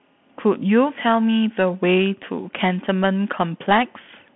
Could YOU Tell Me The Way to Cantonment Complex